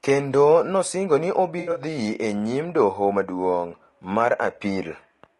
kendo nosingo ni obiro dhi e nyim Doho Maduong’ mar Apil.